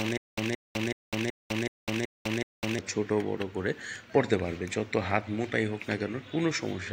ছোট বড় করে পড়তে পারবে যত হাত মোটাই হোক না কেন কোনো সমস্যা